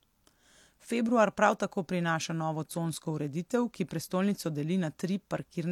Februar prav tako prinaša novo consko ureditev, ki prestolnico deli na tri parkirne